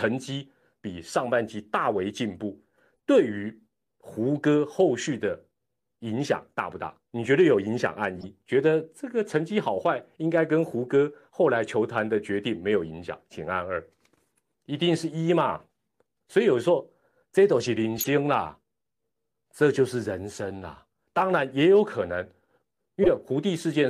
成绩比上半季大为进步，对于胡歌后续的影响大不大？你觉得有影响？按一，觉得这个成绩好坏应该跟胡歌后来球坛的决定没有影响，请按二，一定是一嘛？所以有时候这都是零星啦，这就是人生啦。当然也有可能。因为湖地事件